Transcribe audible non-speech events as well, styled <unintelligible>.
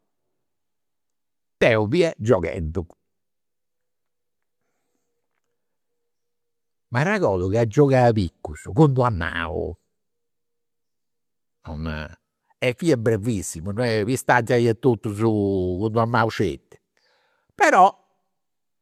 deu fia gioghendu. M'arregodu ca giogau a bicus cun d'una manu, non, e fia bravissimu, non est, pistau giai a totus cun d'una manu. <unintelligible> Però